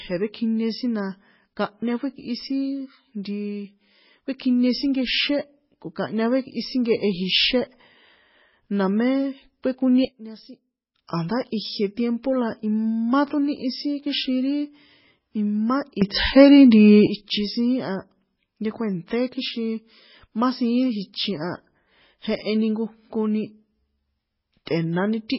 vékjinie sin kanhña vékꞌi sin, ntiii, kuékjinie sin xé o̱ kanhña vekꞌi sin nkehe ixé, namé, kuékoniéhña sin, a̱ndá ijie tiempo la imá ṭóníhi sin kixin ri imá itsjé ri ntiiii ichin siín a, nkekuènṭé kixin má siín ri ichin a, jeheni nkojnkoni, tꞌe̱nani